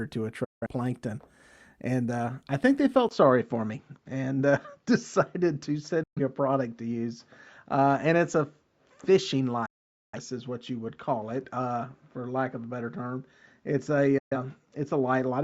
to attract plankton. And uh, I think they felt sorry for me and uh, decided to send a product to use uh, and it's a fishing light, guess is what you would call it, uh, for lack of a better term. It's a uh, it's a light. A lot